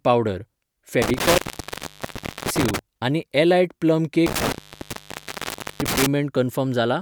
Powder, आनी ऍलायट plum cake payment confirm जाला ?